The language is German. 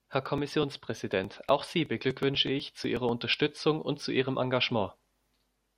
Herr Kommissionspräsident, auch Sie beglückwünsche ich zu Ihrer Unterstützung und zu Ihrem Engagement.